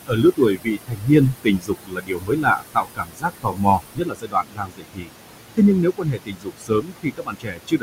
Ở lứa tuổi vị thành niên, tình dục là điều mới lạ, tạo cảm giác tò mò, nhất là giai đoạn đang dậy thì. Thế nhưng nếu quan hệ tình dục sớm khi các bạn trẻ chưa